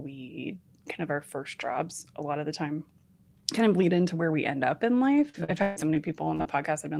we kind of our first jobs a lot of the time kind of lead into where we end up in life. Mm-hmm. I've had so many people on the podcast have been